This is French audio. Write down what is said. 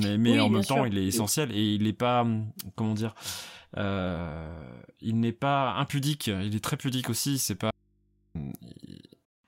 mais, en même temps il est essentiel et il n'est pas comment dire il n'est pas impudique il est très pudique aussi c'est pas